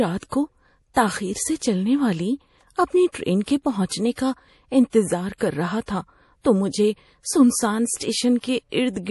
رات کو تاخیر سے چلنے والی اپنی ٹرین کے پہنچنے کا انتظار کر رہا تھا تو مجھے سنسان اسٹیشن کے ارد